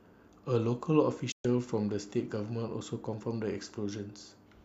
A local official from the state government also confirmed the explosions